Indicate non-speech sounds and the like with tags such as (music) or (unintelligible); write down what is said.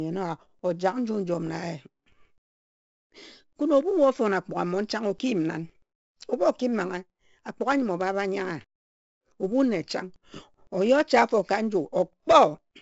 nyen (unintelligible) owa ojag nju njom na ye. Khin ebhu we ofon akpuga, mmon chang, oki yim nan? Ebhu oki manghe akpuga anyim obha abha nyangha. Ebhu nne chang, oyi ocha afo ka nju okpo.